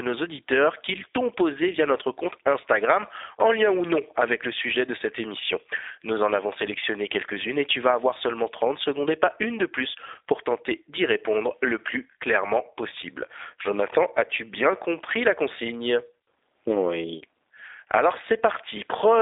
nos auditeurs qu'ils t'ont posées via notre compte Instagram, en lien ou non avec le sujet de cette émission. Nous en avons sélectionné quelques-unes et tu vas avoir seulement 30 secondes et pas une de plus pour tenter d'y répondre le plus clairement possible. Jonathan, as-tu bien compris la consigne Oui. Alors c'est parti,